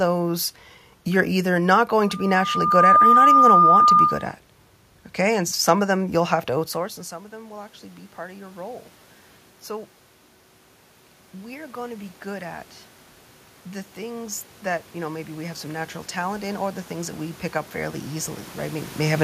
those you're either not going to be naturally good at or you're not even going to want to be good at. Okay? And some of them you'll have to outsource and some of them will actually be part of your role. So we're going to be good at the things that you know maybe we have some natural talent in or the things that we pick up fairly easily right we may have an